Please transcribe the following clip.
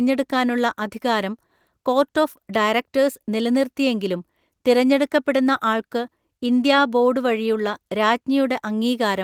തിരഞ്ഞെടുക്കാനുള്ള അധികാരം Court of Directors നിലനിർത്തിയെങ്കിലും തിരഞ്ഞെടുക്കപ്പെടുന്ന ആൾക്ക് ഇന്ത്യാ ബോർഡ് വഴിയുള്ള രാജ്ഞിയുടെ അംഗീകാരം